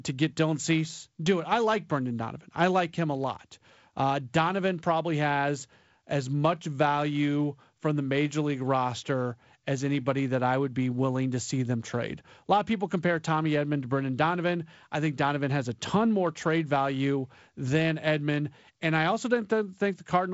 to get Dylan Cease, do it. I like Brendan Donovan. I like him a lot. Uh, Donovan probably has as much value from the major league roster as anybody that I would be willing to see them trade. A lot of people compare Tommy Edman to Brendan Donovan. I think Donovan has a ton more trade value than Edman. And I also don't th- think the Cardinals